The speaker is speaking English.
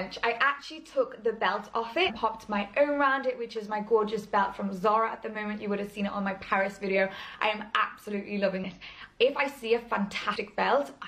I actually took the belt off it popped my own around it, which is my gorgeous belt from Zara at the moment. You would have seen it on my Paris video. I am absolutely loving this. If I see a fantastic belt,